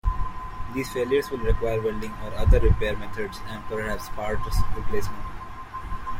These failures will require welding or other repair methods and perhaps parts replacement.